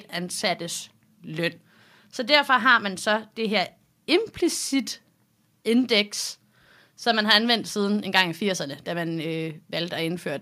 privatansattes løn. Så derfor har man så det her implicit indeks, som man har anvendt siden en gang i 80'erne, da man øh, valgte at indføre